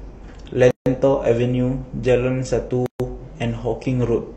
Lentor Avenue Jalan Satu and Hawkinge Road